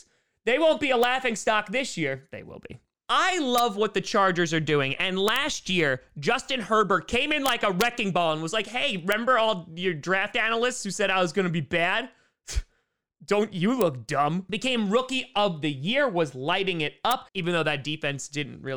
They won't be a laughing stock this year. They will be. I love what the Chargers are doing. And last year, Justin Herbert came in like a wrecking ball and was like, hey, remember all your draft analysts who said I was going to be bad? Don't you look dumb? Became rookie of the year, was lighting it up, even though that defense didn't really